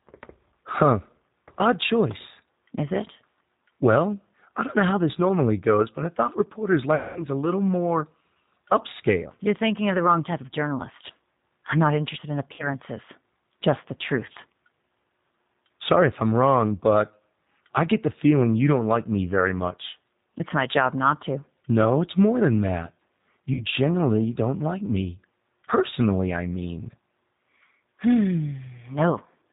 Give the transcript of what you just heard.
Huh. Odd choice. Is it? Well, I don't know how this normally goes, but I thought reporters like a little more upscale. You're thinking of the wrong type of journalist. I'm not interested in appearances, just the truth. Sorry if I'm wrong, but I get the feeling you don't like me very much. It's my job not to. No, it's more than that. You generally don't like me. Personally, I mean. Hmm, no.